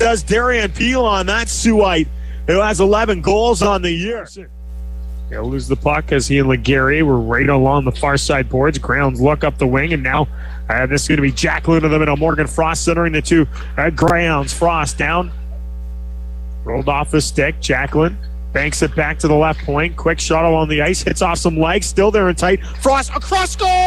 does Darian Pelon. That's Suite, who has 11 goals on the year. He'll lose the puck as he and Legary were right along the far side boards. Hounds look up the wing, and now uh, this is going to be Jacklin in the middle. Morgan Frost centering the two. Uh, grounds Frost down Rolled off the stick. Jacklin banks it back to the left point. Quick shuttle on the ice. Hits off some legs. Still there and tight. Frost across